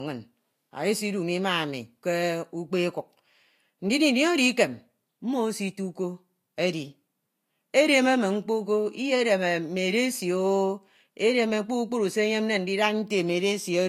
min. esidu mi ma ami ke ukpe okuk. ndin inin oro ikem. mmo esitu ko edi. Edeme mme mkpo ko. nyedep mme edesi~o. edeme kpukpru se eyemde ndida ntem edesi